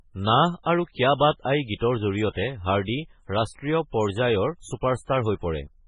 নাহ আৰু ক্যা বাট আয় গীতৰ জৰিয়তে হাৰ্ডি ৰাষ্ট্ৰীয় পৰ্যায়ৰ ছুপাৰষ্টাৰ হৈ পৰে।